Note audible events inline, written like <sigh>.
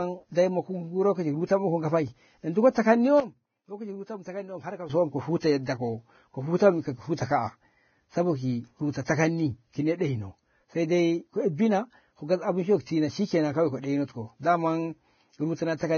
Deyi <unintelligible> na nduko takanni wom lokaci ruta har kauso ka hute yardat ko wom ka hute ka hute kaa'a sabo ki ruta takanni dunya kine ɗeyino sai dai ka ai bina ka moi abinci yo ka tishe shikenan kawai ka ɗeinot ko daman